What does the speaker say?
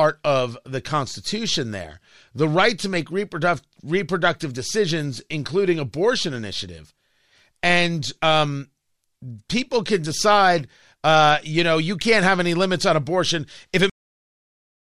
of the Constitution there, the right to make reproductive reproductive decisions, including abortion initiative, and um, people can decide. Uh, you know, you can't have any limits on abortion if it